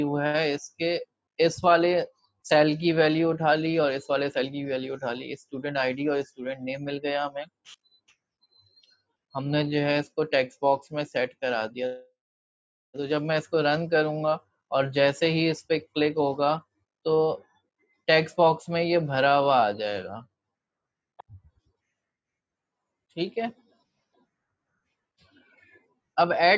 है इसके इस वाले सेल की वैल्यू उठा ली और इस वाले सेल की वैल्यू उठा ली स्टूडेंट आईडी और स्टूडेंट नेम मिल गया हमें हमने जो है इसको टेक्स्ट बॉक्स में सेट करा दिया तो जब मैं इसको रन करूँगा और जैसे ही इस पर क्लिक होगा तो टेक्स्ट बॉक्स में ये भरा हुआ आ जाएगा ठीक है अब ऐड